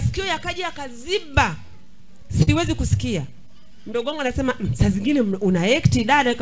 masikio yakaja yakaziba siwezi kusikia mdogo wangu anasema mm, saa zingine una act dada